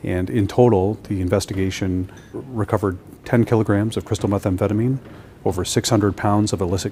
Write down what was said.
and in total, the investigation recovered 10 kilograms of crystal methamphetamine, over 600 pounds of illicit